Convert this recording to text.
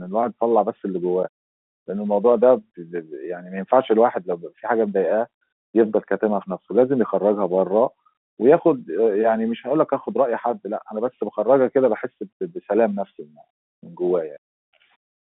الواحد يطلع بس اللي جواه لان الموضوع ده ب- ب- يعني ما ينفعش الواحد لو في حاجه مضايقاه يفضل كاتمها في نفسه لازم يخرجها بره وياخد آه، يعني مش هقول لك اخد راي حد لا انا بس بخرجها كده بحس ب- بسلام نفسي من من جوايا يعني.